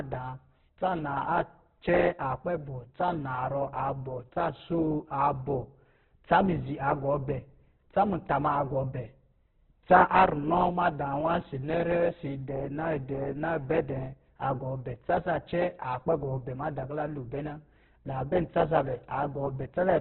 madɔɔ, tsa na a cɛɛ a kpɛ bɔɔ, tsa narɔ a bɔɔ, tsa soo a bɔɔ, tsa mizi a gɔɔ bɛ, tsa muta ma a gɔɔ bɛ, tsa a runɔ madāā nwa isi nɛrɛ, isi dɛɛ, na yi dɛɛ, na bɛ dɛɛ, a gɔɔ bɛ. Tsa zacɛɛ a kpɛ gɔɔ bɛ. Tsa zacɛɛ a kpɛ gāā bɛ madaa ki la lo bɛ na. La kpɛ bɛ tsa zabɛ, a gɔɔ bɛ, tsa zabɛ